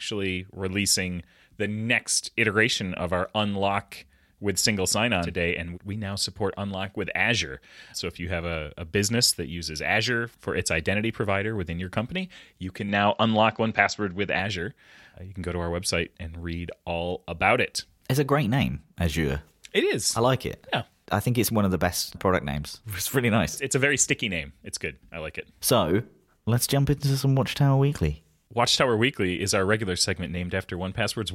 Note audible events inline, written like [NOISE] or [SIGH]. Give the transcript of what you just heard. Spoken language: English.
actually releasing the next iteration of our unlock with single sign-on today and we now support unlock with azure so if you have a, a, business that uses azure for its identity provider within your company you can now unlock one password with azure uh, you can go to our website and read all about it it's a great name azure it is i like it yeah I think it's one of the best product names. [LAUGHS] It's really nice. It's a very sticky name. It's good. I like it. So let's jump into some Watchtower Weekly. Watchtower Weekly is our regular segment named after 1Password's